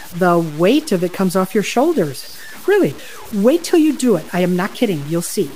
the weight of it comes off your shoulders. Really, wait till you do it. I am not kidding. You'll see.